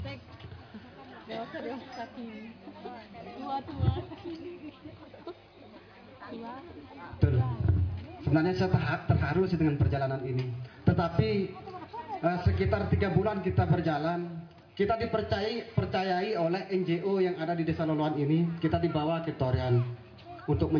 dewasa Sebenarnya saya terharu sih dengan perjalanan ini. Tetapi uh, sekitar tiga bulan kita berjalan kita dipercayai percayai oleh NGO yang ada di desa Loloan ini kita dibawa ke Torian untuk